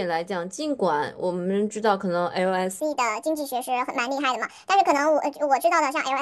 来讲，尽管我们知道可能 LSE 的经济学是很蛮厉害的嘛，但是可能我呃我知道的像